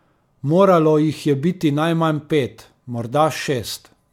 Moralo jih je biti najmanj pet, morda šest.